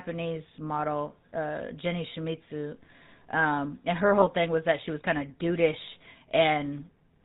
Japanese model, uh, Jenny Shimizu, um, and her whole thing was that she was kind of dudeish and